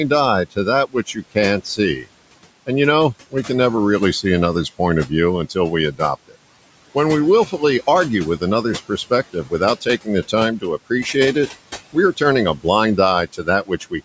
Eye to That Which You Can't See. And you know, we can never really see another's point of view until we adopt it. When we willfully argue with another's perspective without taking the time to appreciate it, we are turning a blind eye to that which we